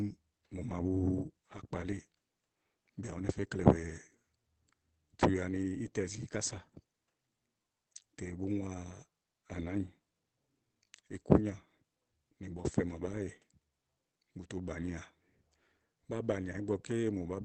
mò màa bu à kpalí bìà ú ne fe íkle wèeè gonìà ni ítɛ zìi kása tè búni wa àwa nàányi. Ikúnyà, nì bɔfɛ màa bàáa yè, bu zu bànià, bà banìì ani ígbɔké mò bàá